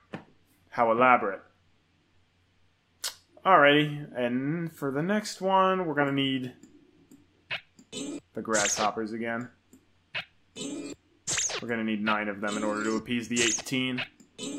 How elaborate. Alrighty, and for the next one, we're gonna need the grasshoppers again. We're gonna need nine of them in order to appease the 18.